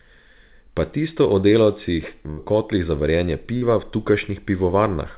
Pa tisto o delavcih v kotlih za varjenje piva v tukajšnjih pivovarnah?